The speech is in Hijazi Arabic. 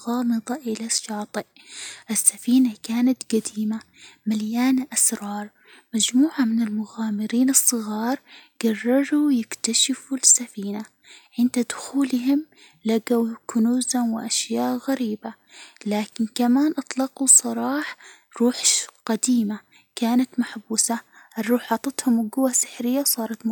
غامضة إلى الشاطئ، السفينة كانت جديمة مليانة أسرار، مجموعة من المغامرين الصغار جرروا يكتشفوا السفينة، عند دخولهم لجوا كنوزًا، وأشياء غريبة، لكن كمان أطلقوا سراح روح ش جديمة كانت محبوسة، الروح عطتهم جوة سحرية وصارت